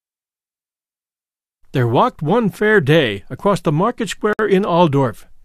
There walked one fair day across the market square in Altdorf